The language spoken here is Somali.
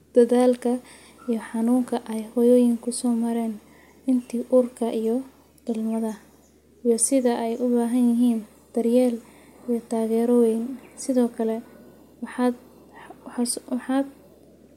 dadaalka iyo xanuunka ay hooyooyinku soo mareen intii uurka iyo dhalmada, iyo sida ay u baahan yihiin daryeel iyo taageero weyn. Sidoo kale, waxaad